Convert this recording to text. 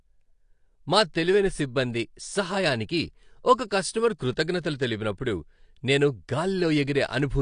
మా తెలివైన సిబ్బంది సహాయానికి ఒక కస్టమర్ కృతజ్ఞతలు తెలిపినప్పుడు నేను గాలిలో ఎగిరే అనుభూతిని